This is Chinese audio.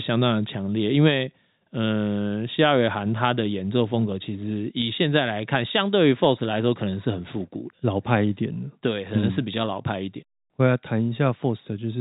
相当的强烈，因为，呃，夏月涵他的演奏风格其实以现在来看，相对于 Force 来说，可能是很复古的，老派一点的。对，可能是比较老派一点。我要谈一下 Force，就